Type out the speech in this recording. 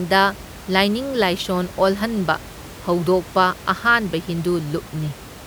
ꯂꯥꯏꯅꯤꯡ ꯂꯥꯏꯁꯣꯟ ꯑꯣꯜꯍꯟꯕ ꯍꯧꯗꯣꯛꯄ ꯑꯍꯥꯟꯕ ꯍꯤꯟꯗꯨ ꯂꯨꯞꯅꯤ꯫